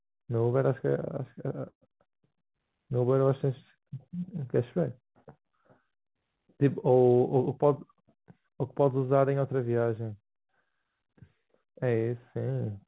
No Uber acho que, acho que no Uber eu acho que tens um cashback. Tipo, ou, ou, ou pode, ou que podes usar em outra viagem. É isso, sim.